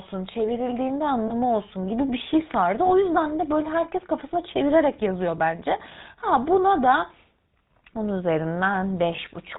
olsun, çevirildiğinde anlamı olsun gibi bir şey sardı. O yüzden de böyle herkes kafasına çevirerek yazıyor bence. Ha buna da onun üzerinden 5,5